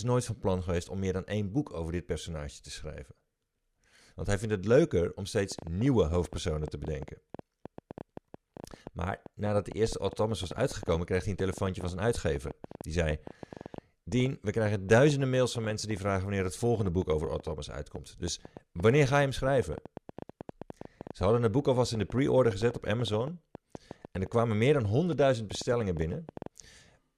nooit van plan geweest om meer dan één boek over dit personage te schrijven. Want hij vindt het leuker om steeds nieuwe hoofdpersonen te bedenken. Maar nadat de eerste Odd Thomas was uitgekomen, kreeg hij een telefoontje van zijn uitgever. Die zei: Dean, we krijgen duizenden mails van mensen die vragen wanneer het volgende boek over Odd Thomas uitkomt. Dus Wanneer ga je hem schrijven? Ze hadden het boek alvast in de pre-order gezet op Amazon. En er kwamen meer dan 100.000 bestellingen binnen.